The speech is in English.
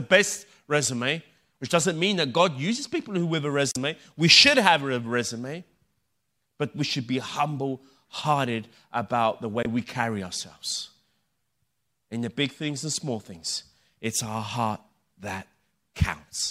best resume, which doesn't mean that God uses people who have a resume. We should have a resume, but we should be humble hearted about the way we carry ourselves. In the big things and small things, it's our heart that counts.